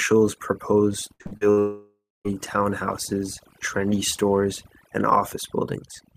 officials propose to build townhouses, trendy stores, and office buildings.